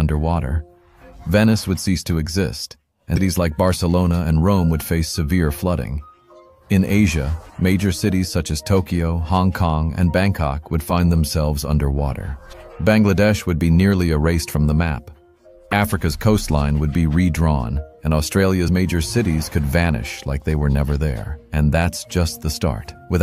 underwater. Venice would cease to exist, and cities like Barcelona and Rome would face severe flooding. In Asia, major cities such as Tokyo, Hong Kong, and Bangkok would find themselves underwater. Bangladesh would be nearly erased from the map. Africa's coastline would be redrawn, and Australia's major cities could vanish like they were never there. And that's just the start.